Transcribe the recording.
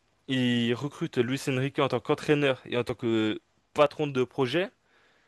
il recrute Luis Enrique en tant qu'entraîneur et en tant que patron de projet,